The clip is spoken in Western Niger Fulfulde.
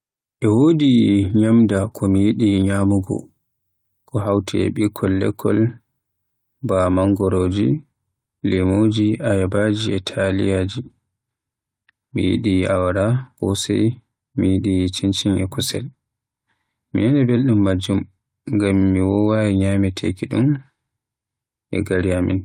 E wodi ñyamda ko mi yiɗi nyamugo ko hawti e bikkol lekkol baano mangoroje, lemoji, ayabaaji e taliyaaji. Mi yiɗi awara, kosai, mi yiɗi cincin e kusel. Mi nana beldum maajjum ngam mi wowaay nyameteki ndu e gari amin,